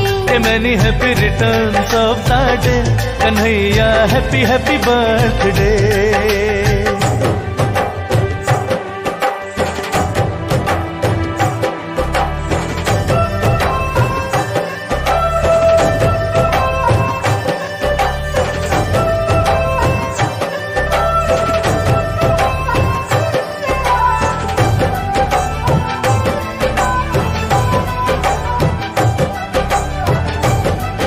a many happy returns of the day. Kanhaiya, happy, happy birthday.